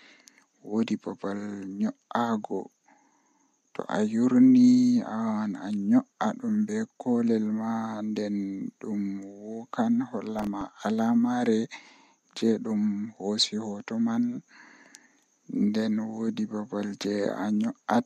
be